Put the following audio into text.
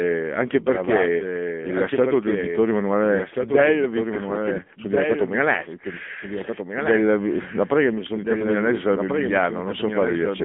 le bravate, anche perché la statua del Vittorio Emanuele del Vittorio, sono diventato milanese, del, la parte che mi sono dittato milanese sarebbe